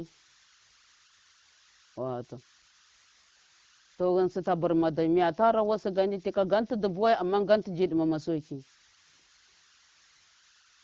wato, to ghɨnsɨ ta bɨrma miyata rawusɨ gan ndɨ tika gan ti dɨ buwai ama gan tiji ɗɨmma sauki